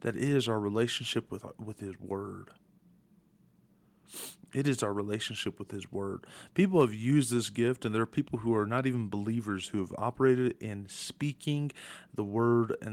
That is our relationship with, with His Word. It is our relationship with His Word. People have used this gift, and there are people who are not even believers who have operated in speaking the Word and